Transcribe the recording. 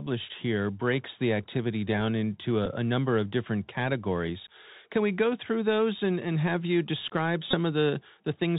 published here breaks the activity down into a, a, number of different categories. Can we go through those and, and have you describe some of the, the things